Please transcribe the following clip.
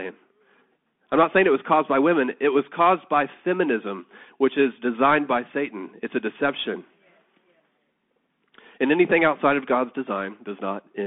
I'm not saying it was caused by women, it was caused by feminism, which is designed by Satan. It's a deception. And anything outside of God's design does not